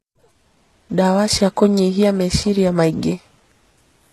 Ndawa cia kũnyihia meciria maingĩ